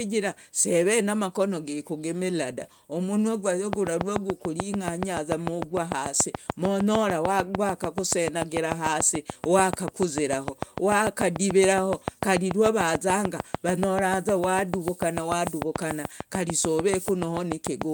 kijira syeve namakono gikugumila dah, umunwa gyayo gura rwagukuring'anyaza nugwa hasi monyora gwakakosenagira hasi wakakuziraho wakadiviraho kari rwavazanga vanyoraza waduvukana waduvukana soveku noho nikigumba